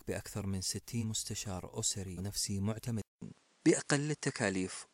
بأكثر من 60 مستشار أسري ونفسي معتمدين بأقل التكاليف